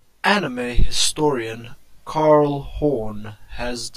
Anime historian Carl Horn has